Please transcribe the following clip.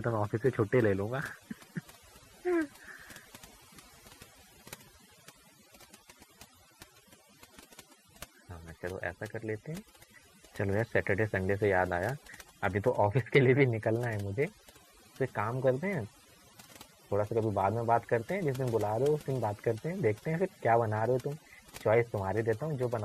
तो मैं ऑफिस से छुट्टी ले लूंगा हाँ चलो ऐसा कर लेते हैं चलो यार सैटरडे संडे से याद आया अभी तो ऑफिस के लिए भी निकलना है मुझे तो एक काम करते हैं थोड़ा सा कभी बाद में बात करते हैं जिस दिन बुला रहे हो उस दिन बात करते हैं देखते हैं फिर क्या बना रहे हो तुम चॉइस तुम्हारी देता हूँ जो